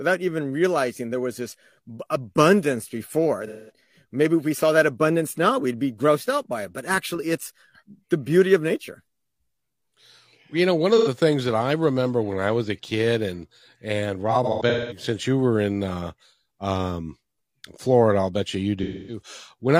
without even realizing there was this abundance before maybe if we saw that abundance now, we'd be grossed out by it. But actually, it's the beauty of nature. You know, one of the things that I remember when I was a kid, and and Rob, I'll bet you since you were in uh, um, Florida, I'll bet you you do When I